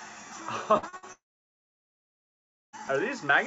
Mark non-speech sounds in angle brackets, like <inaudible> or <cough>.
<laughs> Are these